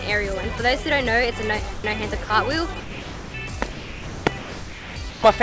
aerial. And for those who don't know, it's a no, no hands a cartwheel. My